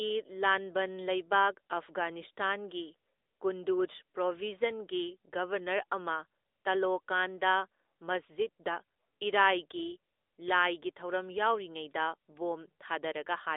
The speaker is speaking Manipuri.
ꯂꯥꯟꯕꯟ ꯂꯩꯕꯥꯛ ꯑꯐꯒꯥꯅꯤꯁꯇꯥꯟꯒꯤ ꯀꯨꯟꯗꯨꯖ ꯄ꯭ꯔꯣꯕꯤꯟꯁꯀꯤ ꯒꯕꯔꯅꯔ ꯑꯃ ꯇꯥꯂꯣꯀꯥꯟꯗ ꯃꯁꯖꯤꯗꯗ ꯏꯔꯥꯢꯒꯤ ꯂꯥꯢꯒꯤ ꯊꯧꯔꯝ ꯌꯥꯎꯔꯤꯉꯩꯗ ꯕꯣꯝ ꯊꯥꯗꯔꯒ